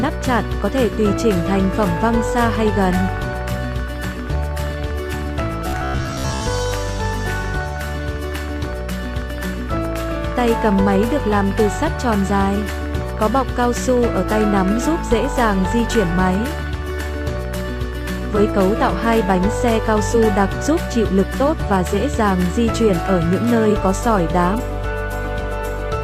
nắp chặt có thể tùy chỉnh thành phẩm văng xa hay gần. tay cầm máy được làm từ sắt tròn dài. Có bọc cao su ở tay nắm giúp dễ dàng di chuyển máy. Với cấu tạo hai bánh xe cao su đặc giúp chịu lực tốt và dễ dàng di chuyển ở những nơi có sỏi đá.